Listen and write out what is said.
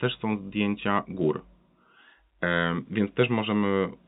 też są zdjęcia gór. E, więc też możemy